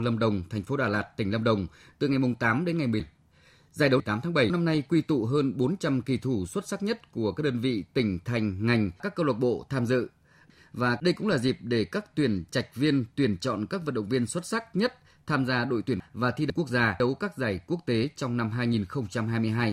Lâm Đồng, thành phố Đà Lạt, tỉnh Lâm Đồng từ ngày 8 đến ngày 18 tháng 7. Giải đấu năm nay quy tụ hơn 400 kỳ thủ xuất sắc nhất của các đơn vị tỉnh, thành, ngành và các câu lạc bộ tham dự. Đây cũng là dịp để các tuyển trạch viên tuyển chọn các vận động viên xuất sắc nhất tham gia đội tuyển quốc gia và thi đấu các giải quốc tế trong năm